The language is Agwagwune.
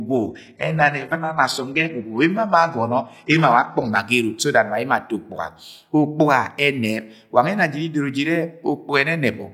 ẹna ni, ẹvɨna ni asọm ga ẹgwu gwu bẹ emo ama agọnọ emo awa akpọng ma ga erot so that ma emo ato ukpuga. Ukpuga ẹnẹb wa nwẹ